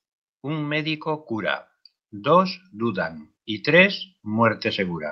Un médico cura, dos dudan y tres muerte segura.